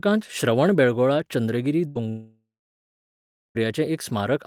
श्रवणबेळगोळा चंद्रगिरी मौर्याचें एक स्मारक